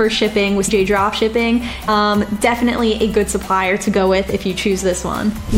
shipping with CJ Dropshipping. Um, definitely a good supplier to go with if you choose this one.